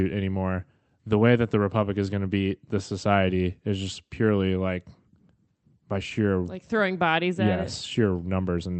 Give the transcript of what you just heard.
anymore. The way that the republic is going to beat the society is just purely like by sheer like throwing bodies at yes, it. sheer numbers